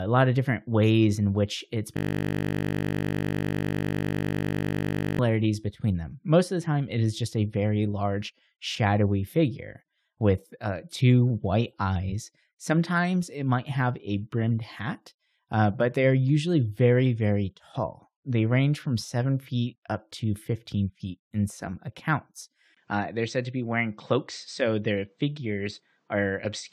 a lot of different ways in which it's been similarities between them. Most of the time, it is just a very large, shadowy figure with uh, two white eyes. Sometimes it might have a brimmed hat, uh, but they are usually very, very tall. They range from seven feet up to 15 feet in some accounts. Uh, they're said to be wearing cloaks, so their figures are obscured